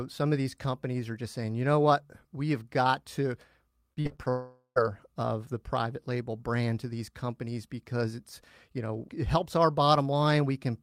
some of these companies are just saying, you know what, we have got to be a provider of the private label brand to these companies because it's you know it helps our bottom line we can